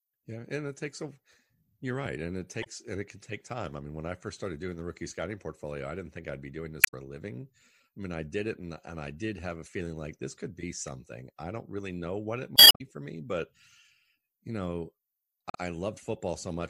Yeah, and it takes a you're right. And it takes and it can take time. I mean, when I first started doing the rookie scouting portfolio, I didn't think I'd be doing this for a living. I mean, I did it and and I did have a feeling like this could be something. I don't really know what it might be for me, but you know, I, I loved football so much